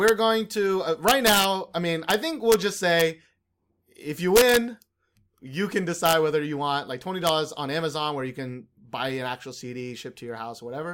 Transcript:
we're going to uh, right now. I mean, I think we'll just say if you win, you can decide whether you want like $20 on Amazon where you can buy an actual CD shipped to your house or whatever,